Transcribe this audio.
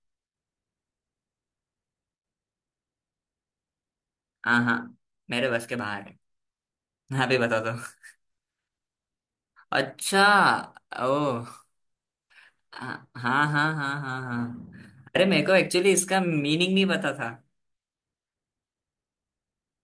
हाँ हाँ मेरे बस के बाहर है हाँ भी बता दो अच्छा ओ हाँ हाँ हाँ हाँ हाँ हाँ। अरे मेरे को एक्चुअली इसका मीनिंग नहीं पता था